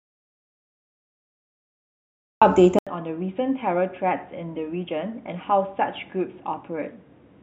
updated on the recent terror threats in the region and how such groups operate